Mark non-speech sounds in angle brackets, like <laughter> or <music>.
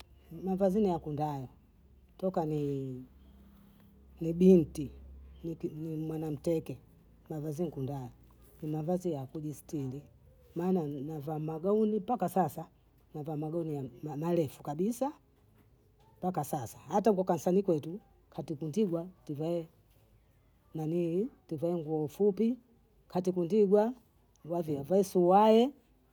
Mavazi nyakundayo toka <hesitation> ni binti, <hesitation> nimementeke mavazi nkundayo ni mavazi ya kujisitiri maana navaa magauni mpaka sasa, navaa magauni marefu kabisa mpaka sasa, hata huko kansani kwetu hatikwendigwa tuvae <hesitation> nguo fupi, hatikwendigwa vavi avae suruae,